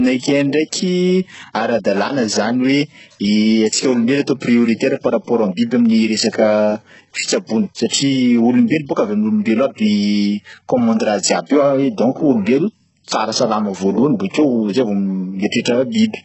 ndraiky ara-dalàna zany hoe antsika olombelo atao prioritaire par rapport am'biby amin'ny resaka fitsaboana satria olombelo bôka avy amin'olombelo aby commande raha jiaby io a edonko olombelo tsara salama voalohany bakeo zay vao mieritreritra biby.